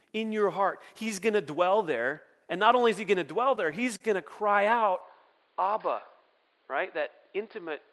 in your heart. He's going to dwell there. And not only is he going to dwell there, he's going to cry out, Abba, right? That intimate